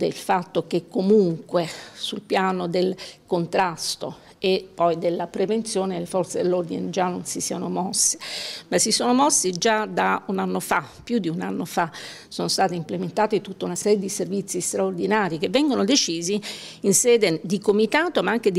il fatto che comunque sul piano del contrasto e poi della prevenzione le forze dell'ordine già non si siano mosse, ma si sono mossi già da un anno fa, più di un anno fa, sono state implementate tutta una serie di servizi straordinari che vengono decisi mesi in sede di comitato ma anche di